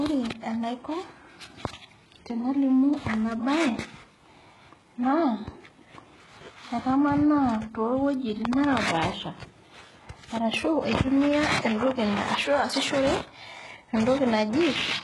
Wore enaiko tenalimu ena baye naa, ekamanaa toowuejitin naapaasha, arashu aasishore entoki naji